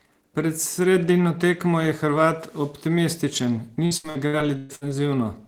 Pred sredino tekmo je Hrvat optimističen: "Nismo igrali defenzivno.